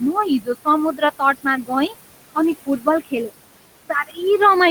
म हिजो समुद्र तटमा गएँ अनि फुटबल खेलेँ। साह्रै रमाइलो